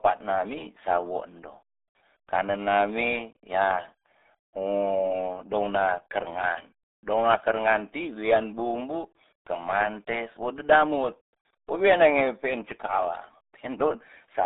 nami sawo endo kanen nami y dona karengan dona karengan ti wean bumbu kemantes wo deda mut wo wean nae pe'en cakalang pe endon sa